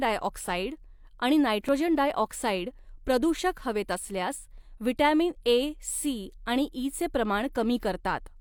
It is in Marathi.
डायऑक्साईडआणि नायट्रोजन डाय ऑक्साईड प्रदूषक हवेत असल्यास व्हिटॅमिन ए सी आणि इ चे प्रमाण कमी करतात.